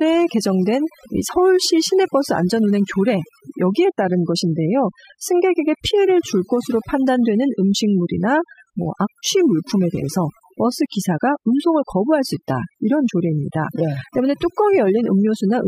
개정된 이 서울시 시내버스 안전운행 조례 여기에 따른 것인데요. 승객에게 피해를 줄 것으로 판단되는 음식물이나 뭐 악취 물품에 대해서 버스 기사가 운송을 거부할 수 있다. 이런 조례입니다. 예. 때문에 뚜껑이 열린 음료수나